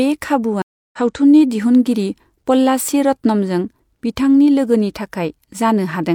बे खाबुआ सावथुननि दिहुनगिरि प'ल्लाची रत्नमजों बिथांनि लोगोनि थाखाय जानो हादों।